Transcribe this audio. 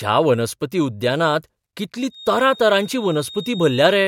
ह्या वनस्पती उद्यानांत कितली तरातरांची वनस्पती भल्ल्या रे!